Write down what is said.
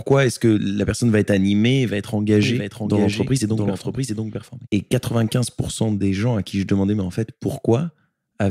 Pourquoi est-ce que la personne va être animée, va être engagée dans l'entreprise et donc performer et 95% des gens à qui je demandais, mais en fait, pourquoi